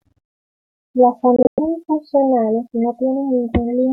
Las familias disfuncionales no tienen ningún límite